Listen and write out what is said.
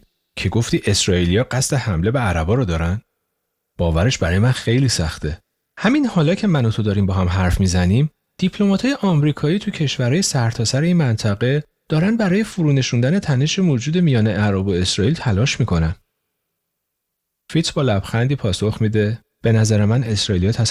که گفتی اسرائیلیا قصد حمله به عربا رو دارن؟ باورش برای من خیلی سخته. همین حالا که من و تو داریم با هم حرف میزنیم، دیپلمات‌های آمریکایی تو کشورهای سرتاسر این منطقه دارن برای فرونشوندن تنش موجود میان عرب و اسرائیل تلاش میکنن. فیتز با لبخندی پاسخ میده به نظر من اسرائیلیا